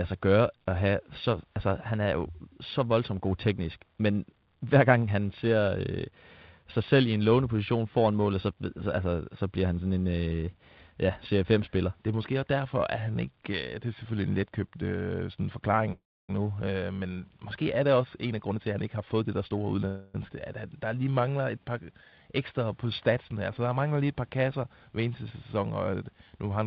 lade sig gøre at have så... Altså, han er jo så voldsomt god teknisk, men hver gang han ser... Øh, sig selv i en lovende position foran målet, så, altså, så bliver han sådan en øh, ja, CFM-spiller. Det er måske også derfor, at han ikke... Øh, det er selvfølgelig en letkøbt øh, sådan forklaring nu, øh, men måske er det også en af grundene til, at han ikke har fået det der store udlandsskifte. At han, der lige mangler et par ekstra på statsen her, så der mangler lige et par kasser ved eneste sæson, og øh, nu har han